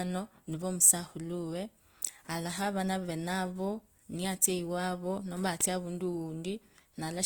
venavonivaomusaukhula wiwe, alashe avanavenavo, niye atse wavo nomba atse avuntu unti, ndalashire